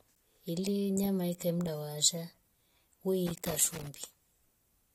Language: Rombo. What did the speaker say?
Ili nyama eka mndaa washa weika shumbi